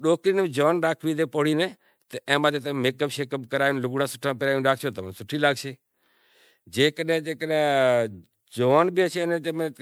جیکڈینہں پوڑہی ناں بھی جوان راکھنڑی سے تو میک اپ سیک اپ کراوے لگڑا بگڑا سوٹھا پہراوے راکھشو تو سوٹھی لگشے جیکڈنہں جوان بھی سے میک